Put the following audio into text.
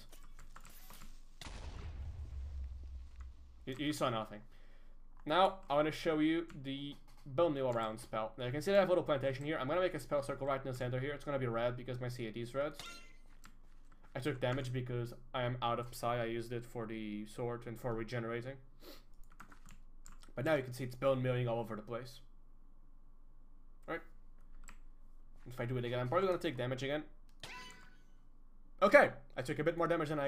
You, you saw nothing. Now, I want to show you the bone meal around spell. Now you can see that I have a little plantation here. I'm going to make a spell circle right in the center here. It's going to be red because my CAD is red. I took damage because I am out of Psy. I used it for the sword and for regenerating. But now you can see it's bone milling all over the place. Alright. If I do it again, I'm probably gonna take damage again. Okay, I took a bit more damage than I